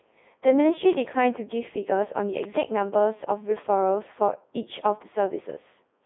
the ministry declined to give figures on the exact numbers of referrals for each of the services